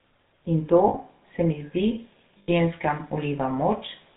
In to, se mi zdi, ženskam vliva moč,